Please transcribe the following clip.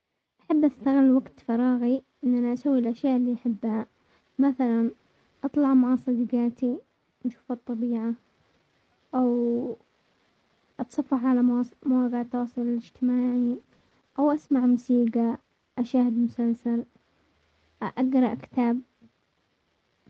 احب استغل وقت فراغي ان انا اسوي الاشياء اللي احبها، مثلا اطلع مع صديقاتي نشوف الطبيعة، او اتصفح على مواقع التواصل الاجتماعي، او اسمع موسيقى اشاهد مسلسل، اقرا كتاب،